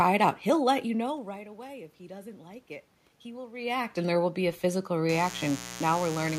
it out. He'll let you know right away if he doesn't like it. He will react and there will be a physical reaction. Now we're learning